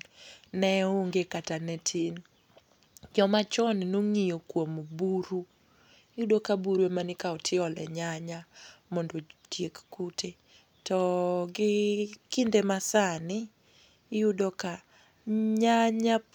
ne onge kata ne tin. Jomachon nong'iyo kuom buru. Iyudo ka buru e ma nikawo tiolo e nyanya mondo otiek kute. To gi kinde masani, iyudoka nyanya